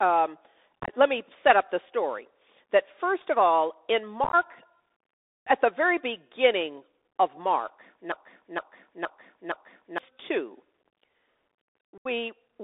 um, I, let me set up the story. That first of all, in Mark, at the very beginning of Mark 9, 2. We,